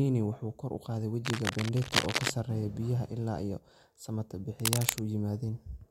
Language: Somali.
waxa uu kor u qaaday wejiga Benedetto oo ka sarreeya biyaha ilaa ay samatabbixiyeyaashu yimaadeen.